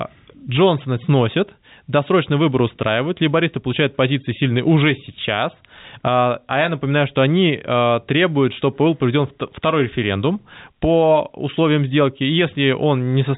Джонсона сносят, досрочный выбор устраивают, либористы получают позиции сильные уже сейчас, а, а я напоминаю, что они а, требуют, чтобы был проведен второй референдум по условиям сделки, и если он не,